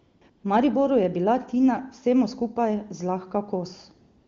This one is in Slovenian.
V Mariboru je bila Tina vsemu skupaj zlahka kos.